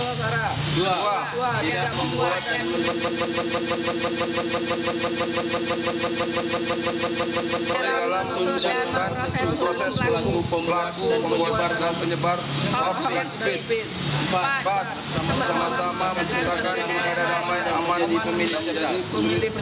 Dua. Tidak membuat dan menyebarkan dalam menjalankan proses pelaku, pelaku, pembuat dan penyebar hoax dan speech. Empat, sama-sama menciptakan negara damai, aman, dan menjadi pemilih